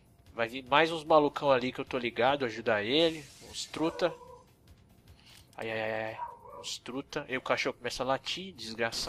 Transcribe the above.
Vai vir mais uns malucão ali que eu tô ligado, ajudar ele. Uns truta. Ai, ai, ai, Uns truta. E o cachorro começa a latir, desgraçado.